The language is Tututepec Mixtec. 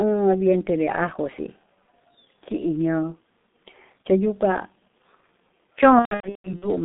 an diente de ajo xi xinió heyuka chonxa'a vii yuu